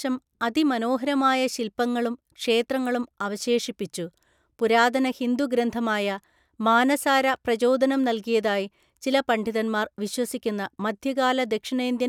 അതിമനോഹരമായ ശിൽപങ്ങളും ക്ഷേത്രങ്ങളും അവശേഷിപ്പിച്ചു, പുരാതന ഹിന്ദു ഗ്രന്ഥമായ മാനസാര പ്രചോദനം നൽകിയതായി ചില പണ്ഡിതന്മാർ വിശ്വസിക്കുന്ന മധ്യകാല ദക്ഷിണേന്ത്യൻ